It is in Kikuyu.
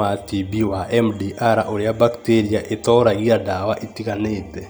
wa TB wa MDR ũrĩa bacteria itoragia ndawa itiganĩte.